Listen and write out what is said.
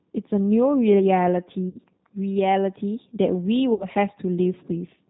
it's a new reality reality that we'll have to live with